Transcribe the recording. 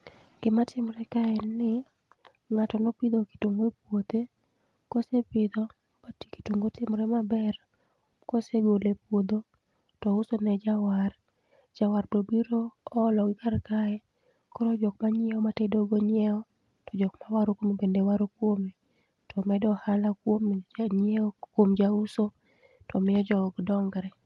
Gi ma timore kae en ni ng'ato apidho kitungu e puothe, ka osepidho kitungu to kitungu otimore ma ber ka osegolo e puodho to ouso ne jawar jawar obiro oolo gi kar kae koro jok ma nyiewo ma tedo go nyiewo to ja ma waro moko bende wauo kuome bedo ohala oja ngiewo obed ja uso to miyo ok dongre